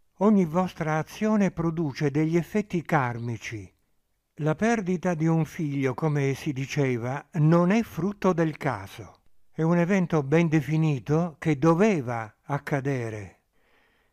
Ogni vostra azione produce degli effetti karmici. La perdita di un figlio, come si diceva, non è frutto del caso. È un evento ben definito che doveva accadere